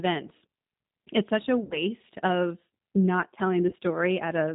events. It's such a waste of not telling the story at a